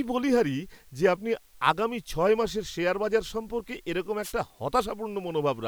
বলিহারি যে, আপনি আগামী ছয় মাসের শেয়ার বাজার সম্পর্কে এরকম একটা হতাশাপূর্ণ মনোভাব